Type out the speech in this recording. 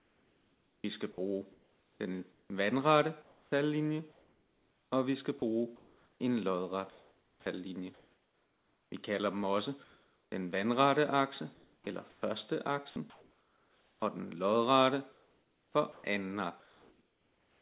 Vi skal bruge den vandrette tallinje og vi skal bruge en lodret tallinje. Vi kalder dem også den vandrette akse eller første aksen og den lodrette for anden aksen.